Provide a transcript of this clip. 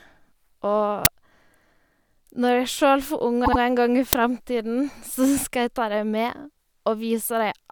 Og når jeg sjøl får unger en gang i framtiden, så skal jeg ta dem med og vise dem